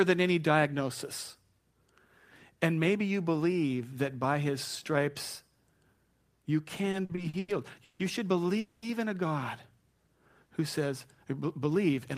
than any diagnosis. And maybe you believe that by his stripes you can be healed. You should believe in a God who says, believe, and